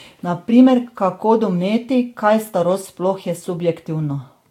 Na primer, kako doumeti, kaj starost sploh je subjektivno?